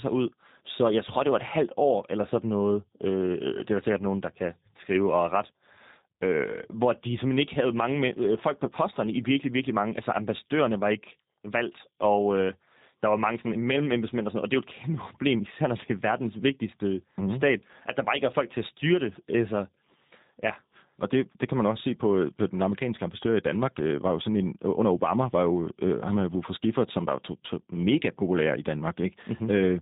ud, så jeg tror, det var et halvt år eller sådan noget. Øh, øh det er der sikkert nogen, der kan skrive og ret øh, hvor de simpelthen ikke havde mange men, øh, folk på posterne i virkelig, virkelig mange. Altså ambassadørerne var ikke valgt, og øh, der var mange sådan mellemembedsmænd og sådan noget, og det er jo et kæmpe problem, især når det er verdens vigtigste mm. stat, at der bare ikke er folk til at styre det. Altså, ja. Og det, det kan man også se på, øh, på den amerikanske ambassadør i Danmark, øh, var jo sådan en, øh, under Obama, var jo øh, han her Rufus Gifford, som var to, to, mega populær i Danmark, ikke? Mm-hmm. Øh,